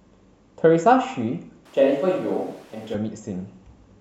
Teresa Hsu Jennifer Yeo and Jamit Singh